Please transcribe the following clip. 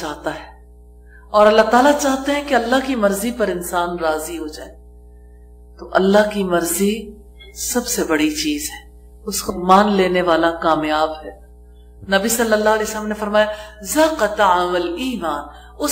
چاہتا ہے اور اللہ تعالیٰ چاہتے ہیں کہ اللہ کی مرضی پر انسان راضی ہو جائے تو اللہ کی مرضی سب سے بڑی چیز ہے اس کو مان لینے والا کامیاب ہے نبی صلی اللہ علیہ وسلم نے فرمایا ایمان